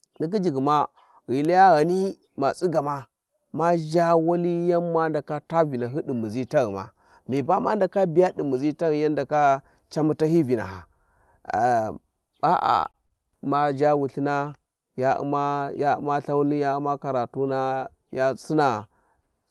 nichij, ghi laya ghani ma tsigama ma gha wali yan ma ndaka ta vinahyi di muzi taghuma, mi ba ma ndaka biya di muzi taghuma yan ndaka camu tshyi vinaka ah a`a ma zha wulthina ya u'ma ya u`ma lthau ni ya u'ma karatuna ya sina